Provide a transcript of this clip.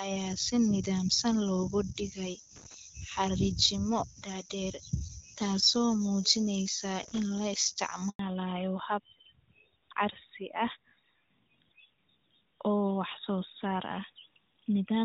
Aya si nathamsan lagu digay xarijimi dadeer taas oo mujineysoh ini la isticmalayo oo hada casrsi ah oo wax sosar ah